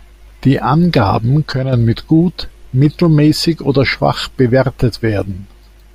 Die Angaben können mit gut, mittelmäßig oder schwach bewertet werden.